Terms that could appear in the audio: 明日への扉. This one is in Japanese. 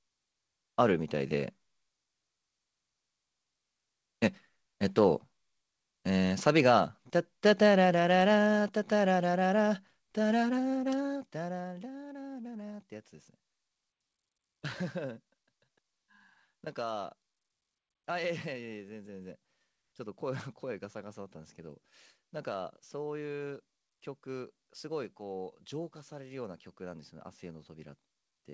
あるみたいで、え、えっと、えーサビが、タッタタララララ、タタララララ、タラララ、タラララララってやつですね。なんか、あ、いやいやいやいや、全然全然。ちょっと声、声ガサガサだったんですけど、なんかそういう曲、すごいこう浄化されるような曲なんですよね。明日への扉っ